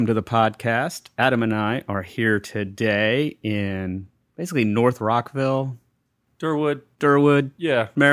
to the podcast. Adam and I are here today in basically North Rockville, Derwood, Derwood, yeah,